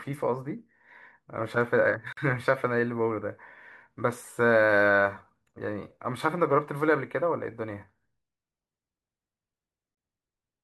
وفيفا قصدي انا مش عارف أنا مش عارف انا ايه اللي بقوله ده بس آه، يعني انا مش عارف انت جربت الفولي قبل كده ولا ايه الدنيا